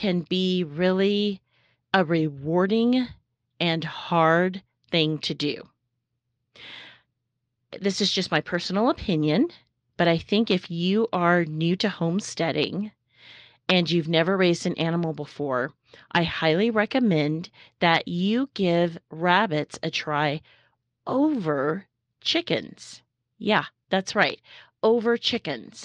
can be really a rewarding and hard thing to do. This is just my personal opinion, but I think if you are new to homesteading and you've never raised an animal before, I highly recommend that you give rabbits a try over chickens. Yeah, that's right, over chickens.